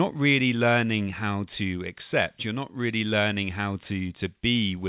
not really learning how to accept you're not really learning how to to be with